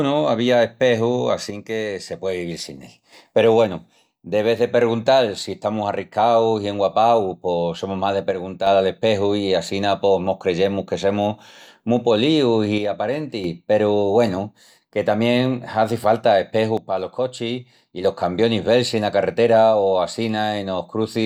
avía espeju assinque se puei vivil sin él. Peru güenu, de vés de perguntal si estamus arriscaus i enguapaus pos semus más de perguntal al espeju i assina pos mos creyemus que semus mu políus i aparentis. Peru, güenu, que tamién hazi falta espejus palos cochis i los cambionis vel-si ena carretera o assina enos crucis